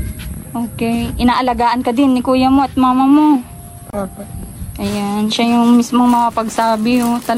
Okay. Inaalagaan ka din ni kuya mo at mama mo? Opo. Ayan. Siya yung mismong mapagsabi. Oh.